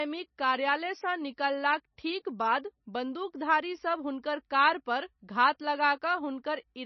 दुलैमीक कार्यालयसँ निकललाक ठीक बाद बन्दूकधारी सब हुनकर कार पर घात लगा कऽ हुनकर